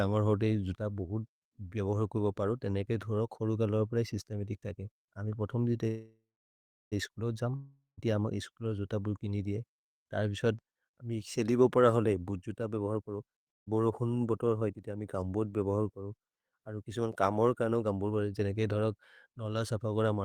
दमर् होते जुत बहुत् बेभहर् करो परो। तेनेके धरक् खोरु कलोर् प्रए सिस्तमितिक् थके अमि पोथम् जिते इस्कुलो जम्, केति अम इस्कुलो जुत बुरु किनि दिये। तर् विशद् अमि क्सेदिबोपर हले बुर् जुत बेभहर् करो बोरोहुन् बोतर् होइ, तेते अमि गम्बुद् बेभहर् करो। अरु किसुमन् कमर् कनो गम्बुद् बेभहर् करे। जेनेके धरक् नल सप गर